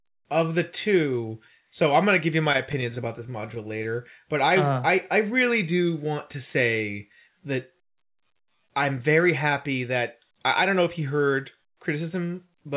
of the two, so I'm going to give you my opinions about this module later, but I, uh-huh. I I really do want to say that I'm very happy that I, I don't know if you heard criticism,